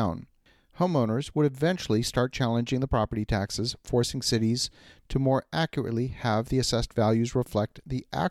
down homeowners would eventually start challenging the property taxes, forcing cities to more accurately have the assessed values reflect the